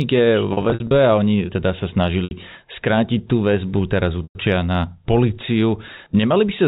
je vo väzbe a oni teda sa snažili skrátiť tú väzbu, teraz útočia na policiu. Nemali by sa